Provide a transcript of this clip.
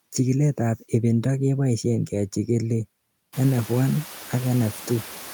chikilet ab ibinda keboishen kechikili NF1 ak NF2